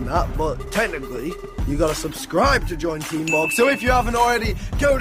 that, but technically, you gotta subscribe to join Team Morgz. So if you haven't already, go